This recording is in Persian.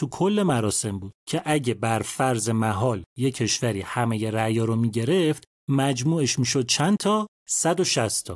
کل مراسم بود که اگه بر فرض محال یه کشوری همه رأیا رو میگرفت مجموعش میشد چند تا 160 تا